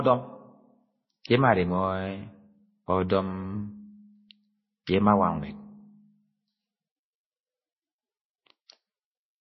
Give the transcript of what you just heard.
ọdọm yẹ emo awa nwẹt